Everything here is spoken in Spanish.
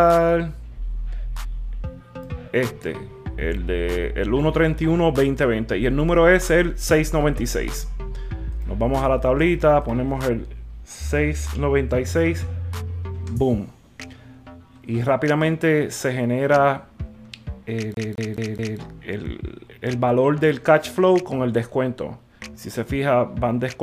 este, el de el 131-2020, y el número es el 696. Nos vamos a la tablita, ponemos el 696, boom. Y rápidamente se genera el valor del cash flow con el descuento si se fija, van